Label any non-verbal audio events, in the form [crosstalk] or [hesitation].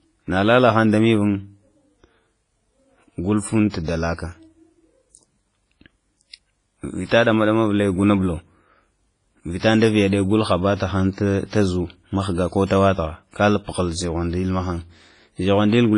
Ada lalahan ta mivun gul tun tu nda laka [hesitation] nvita ɗama ɗama vle guna blo vita nda viya ɗe gul haa kan nda zu ko tawa tuha kalub zhighwa ndil ma han zhighwa ndil